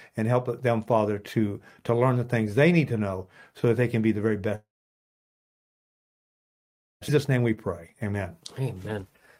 and help them, Father, to to learn the things they need to know so that they can be the very best Jesus' name we pray. Amen. Amen.